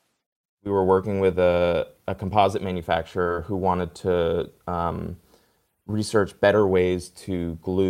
We were working with a, a composite manufacturer who wanted to um, research better ways to glue